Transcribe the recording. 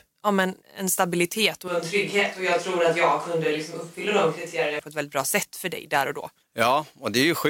ja, men en stabilitet och en trygghet och jag tror att jag kunde liksom uppfylla de kriterierna på ett väldigt bra sätt för dig där och då. Ja, och det är ju